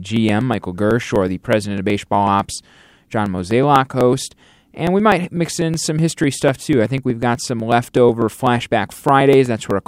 GM, Michael Girsch, or the president of baseball ops, John Mozeliak, host. And we might mix in some history stuff too. I think we've got some leftover flashback Fridays. That's where a